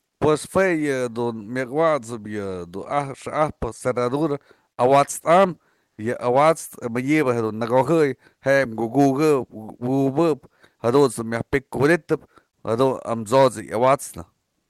Pues jue ye dun myak awat'sëp yë dun xa'ajpë cerradura awa'ats am, yë awa'ats mëdyebë dun nëkojëy je kukukëp jadunt's myaj pikuwëdytëp, jadun amso'ot's yë yawat'snë.